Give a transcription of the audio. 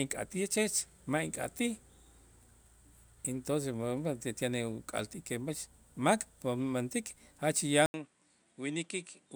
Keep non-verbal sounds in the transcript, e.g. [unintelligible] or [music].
ink'atij [unintelligible] ma' ink'atij entonces [unintelligible] uk'al ti que mix mak kumentik jach yan winikik